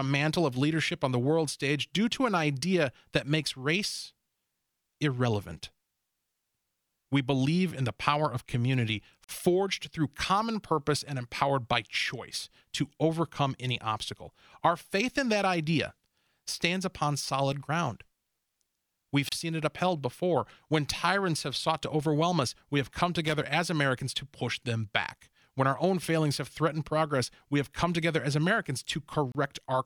a mantle of leadership on the world stage due to an idea that makes race irrelevant. We believe in the power of community, forged through common purpose and empowered by choice to overcome any obstacle. Our faith in that idea stands upon solid ground. We've seen it upheld before. When tyrants have sought to overwhelm us, we have come together as Americans to push them back. When our own failings have threatened progress, we have come together as Americans to correct our